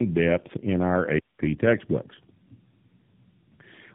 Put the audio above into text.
depth in our A&P textbooks.